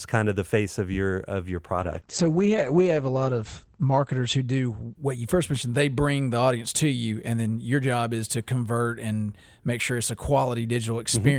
kind of the face of your of your product so we have we have a lot of marketers who do what you first mentioned they bring the audience to you and then your job is to convert and make sure it's a quality digital mm-hmm. experience